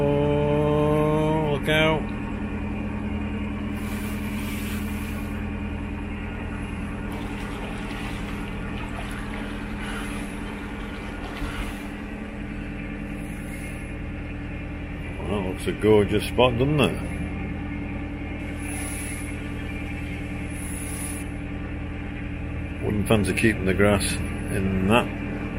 gorgeous spot, doesn't it? Wouldn't fancy keeping the grass in that